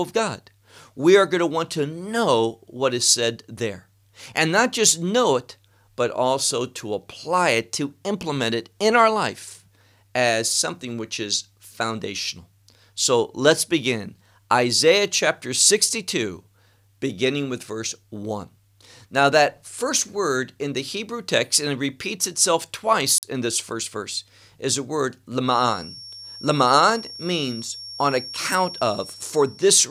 of God, we are going to want to know what is said there. And not just know it, but also to apply it, to implement it in our life as something which is foundational. So let's begin. Isaiah chapter 62, beginning with verse 1. Now, that first word in the Hebrew text, and it repeats itself twice in this first verse, is the word lama'an. Lama'an means on account of, for this